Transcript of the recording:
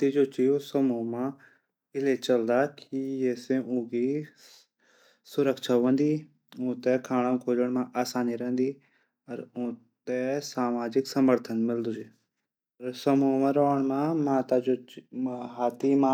जू निकटवर्ती समूह मा इलै चलदा। ये से ऊंकी सुरक्षा हूंदी। ऊंथै खंणू खुजांणी ता आसानी हूंदी। और ऊथै सामाजिक समर्थन मिलदू। समूह मा रैण मा हाथी मा